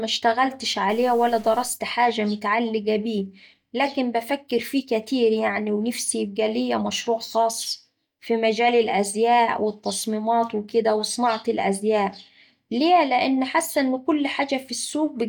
مشتغلتش عليه ولا درست حاجة متعلقة بيه، لكن بفكر فيه كتير يعني ونفسي يبقا ليا مشروع خاص في مجال الأزياء والتصميمات وكدا وصناعة الأزياء، ليه، لأن حاسة إن كل حاجة في السوق